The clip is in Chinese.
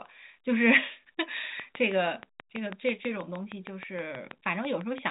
就是 这个这个这这种东西，就是反正有时候想